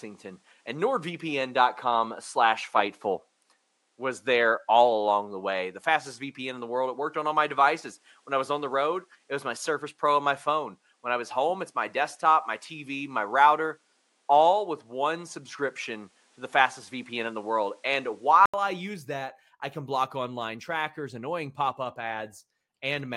Lexington. And NordVPN.com slash Fightful was there all along the way. The fastest VPN in the world. It worked on all my devices. When I was on the road, it was my Surface Pro on my phone. When I was home, it's my desktop, my TV, my router, all with one subscription to the fastest VPN in the world. And while I use that, I can block online trackers, annoying pop up ads, and